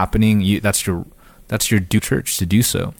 happening. You, that's your that's your duty church to do so.